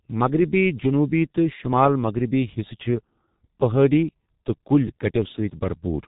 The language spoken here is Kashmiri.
مغربی، جنوبی تہٕ شمال مغربی حصہٕ چھِ پہٲڑی تہٕ کُلۍ کٔٹو سۭتۍ بھرپور۔